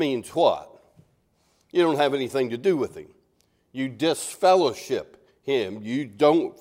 means what? You don't have anything to do with him. You disfellowship him. You don't